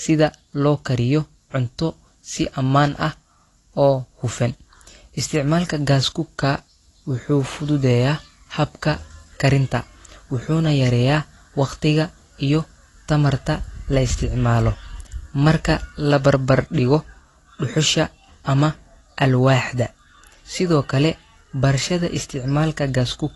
sitha lokariyo cunto si aman ah oo gufan, isticmalka gas cooker wuxuu fududeya habka karinta wuxuna yareya waqtiga iyo tamarta laisticmalo, marka labar bar digo duxusha ama alwaxda sithokale marashaada isticmalka gas cooker